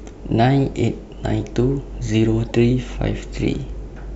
nine eight nine two Zero three five three